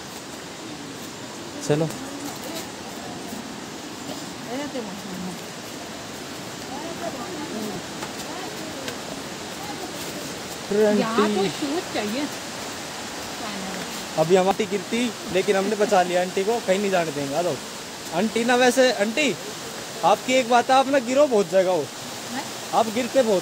चलो अरे तो चाहिए अभी हमारी आंटी गिरती लेकिन हमने बचा लिया आंटी को कहीं नहीं जाने देंगे आदो आंटी ना वैसे आंटी आपकी एक बात है आप ना गिरो बहुत जगह हो आप गिरते तो बहुत